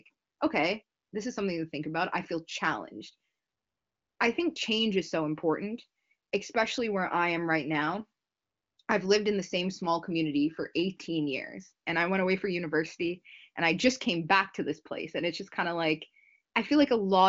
okay, this is something to think about? I feel challenged. I think change is so important, especially where I am right now. I've lived in the same small community for 18 years and I went away for university and I just came back to this place. And it's just kind of like, I feel like a lot